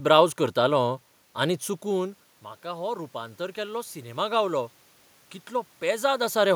Browse करतालों आनी चुकून म्हाका हो रुपांतर केल्लो सिनेमा गावलो. कितलो पेझाद आसा रे